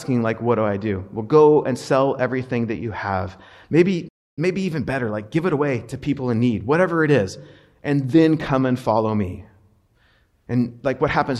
asking, like, what do I do? Well, go and sell everything that you have. Maybe, maybe even better, like, give it away to people in need, whatever it is, and then come and follow me. And like what happens